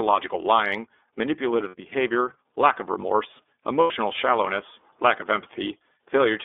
pathological lying, manipulative behavior, lack of remorse, emotional shallowness, lack of empathy, failure